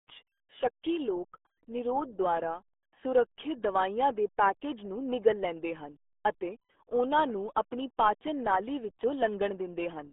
ਵਿੱਚ, ਸ਼ੱਕੀ ਲੋਕ ਨਿਰੋਧ ਦੁਆਰਾ ਸੁਰੱਖਿਅਤ ਦਵਾਈਆਂ ਦੇ ਪੈਕੇਜ ਨੂੰ ਨਿਗਲ ਲੈਂਦੇ ਹਨ ਅਤੇ ਉਹਨਾਂ ਨੂੰ ਆਪਣੀ ਪਾਚਨ ਨਾਲੀ ਵਿੱਚੋਂ ਲੰਘਣ ਦਿੰਦੇ ਹਨ।